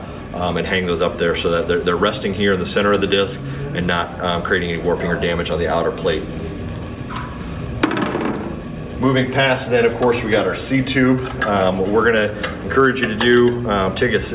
um, and hang those up there so that they're, they're, resting here in the center of the disc and not um, creating any warping or damage on the outer plate. Moving past that, of course, we got our seed tube. Um, what we're gonna encourage you to do, um, take a, a